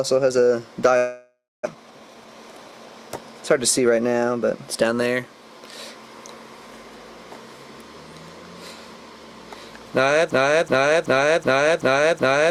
also has a dial It's hard to see right now, but it's down there. Now I have